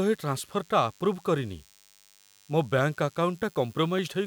ତ ଏ ଟ୍ରାନ୍ସଫର୍‌ଟା ଆପ୍ରୁଭ୍ କରିନି । ମୋ' ବ୍ୟାଙ୍କ୍‌ ଆକାଉଣ୍ଟଟା କମ୍ପ୍ରମାଇଜ୍‌ଡ୍‌